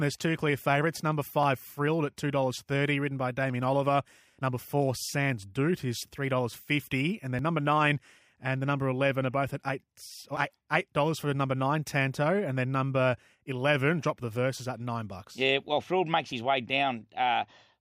there's two clear favourites. Number five, Frilled at $2.30, ridden by Damien Oliver. Number four, Sans Doot is $3.50. And then number nine and the number 11 are both at $8, $8 for the number nine, Tanto. And then number 11, Drop the verses at nine bucks. Yeah, well, Frilled makes his way down. Uh,